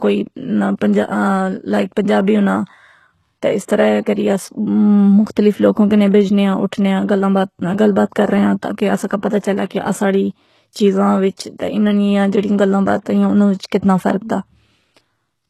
کوئی لائک پنجابی ہونا، تے اس طرح کری اس مختلف لوکوں کنے بیجنیاں اٹھنیاں گلاں بات گل بات کرے آں تاکہ آسا کا پتہ چلے کہ اساڑی چیزاں وچ تہ اناں نیاں جڑی گلاں باتاں ہیاں اناں وچ کتنا فرق دا۔